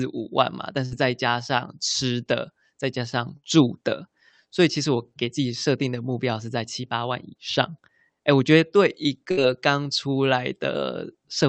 五万嘛，但是再加上吃的，再加上住的，所以其实我给自己设定的目标是在七八万以上。哎，我觉得对一个刚出来的社